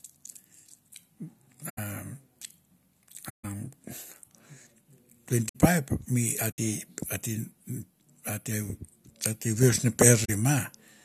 umm umm twenty five mi ate, ate, ate, ate veus neperiman.